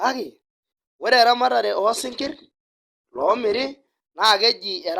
Kake, ore eramatare oo sinkirr, loomiri naa keji